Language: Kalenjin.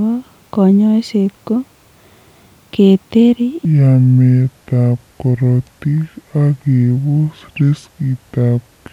kanyoiseet ko:keter yameet ab korotik ak kebos riskit ab